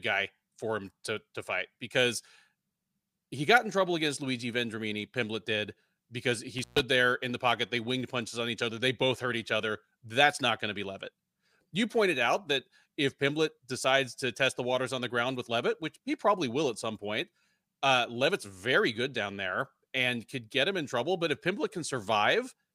guy for him to to fight because he got in trouble against Luigi Vendramini, Pimblett did because he there in the pocket. They winged punches on each other. They both hurt each other. That's not going to be Leavitt. You pointed out that if Pimblett decides to test the waters on the ground with Leavitt, which he probably will at some point, uh, Leavitt's very good down there and could get him in trouble. But if Pimblett can survive,